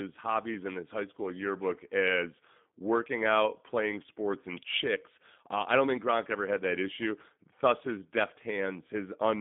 his hobbies in his high school yearbook as working out, playing sports, and chicks, uh, I don't think Gronk ever had that issue. Thus, his deft hands, his un